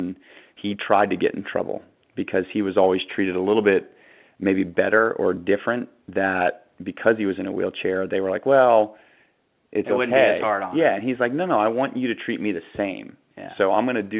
he tried to get in trouble because he was always treated a little bit maybe better or different. That because he was in a wheelchair, they were like, well, it's it okay. Yeah, him. and he's like, no, no, I want you to treat me the same. Yeah. So I'm going to do